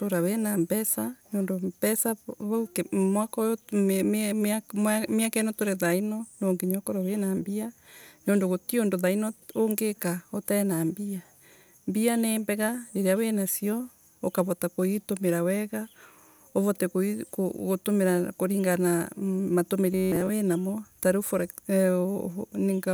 wi na mbesa niundu mbesa vau mwata uu miaka miaka ino tori thaino nwanginya ukorwe wi na mbia niundu guti undu thaino ungika utai na mbia. mbia nimbega riria winasio ukavota kuitumira wega. uvote kui gutumira kuringana matumiri maria wi naro. tariu tore eeh